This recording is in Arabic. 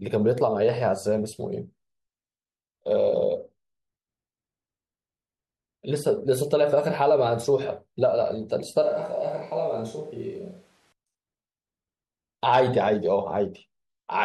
اللي كان بيطلع مع يحيى عزام اسمه ايه آه لسه لسه طالع في اخر حلقه مع نسوحه لا لا انت لسه طالع اخر اخر حلقه مع نسوحي عادي عادي اه عادي